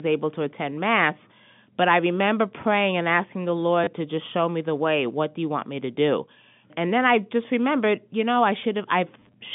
able to attend Mass. But I remember praying and asking the Lord to just show me the way. What do you want me to do? And then I just remembered, you know, I should have, I should